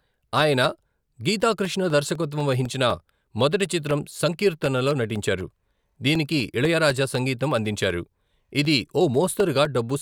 ఆయన గీతాకృష్ణ దర్శకత్వం వహించిన మొదటి చిత్రం సంకీర్తనలో నటించారు, దీనికి ఇళయరాజా సంగీతం అందించారు, ఇది ఓ మోస్తరుగా డబ్బు